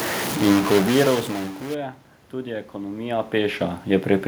In ko virov zmanjkuje, tudi ekonomija peša, je